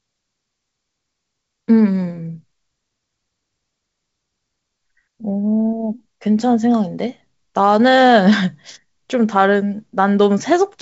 음, 음. 음. 오, 괜찮은 생각인데? 나는 좀 다른, 난 너무 세속적으로